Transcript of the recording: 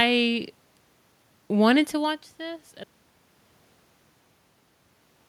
I wanted to watch this and